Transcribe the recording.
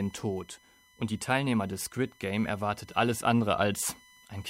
den Tod, und die Teilnehmer des Squid Game erwartet alles andere als ein